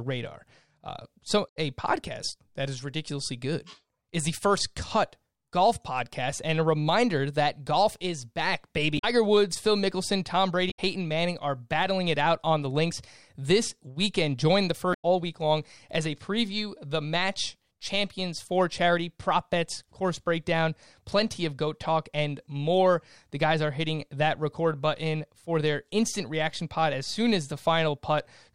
radar. Uh, so A podcast that is ridiculously good is the first cut Golf podcast. And a reminder that golf is back, baby. Tiger Woods, Phil Mickelson, Tom Brady, Peyton Manning are battling it out on the links this weekend. Join the First all week long as they preview the match champions for charity, prop bets, course breakdown, plenty of goat talk, and more. The guys are hitting that record button for their instant reaction pod as soon as the final putt